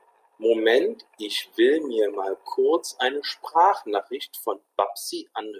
Moment, ich will mir mal kurz eine Sprachnachricht von Babsi